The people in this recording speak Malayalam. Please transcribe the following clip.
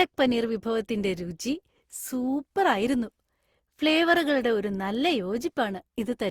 പനീർ വിഭവത്തിന്‍റെ രുചി സൂപ്പര്‍ ആയിരുന്നു; ഫ്ലേവറുകളുടെ ഒരു നല്ല യോജിപ്പാണ് ഇത്